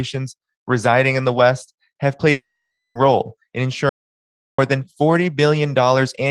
residing in the West have played role in ensuring more than $40 billion